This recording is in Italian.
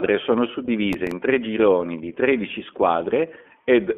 sono suddivise in tre gironi di tredici squadre ed